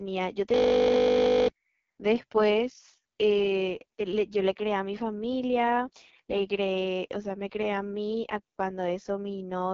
tenía, yo tenía Después eh, te- le- yo le creé a mi familia, le creé, o sea, me creé a mí, a cuando eso mi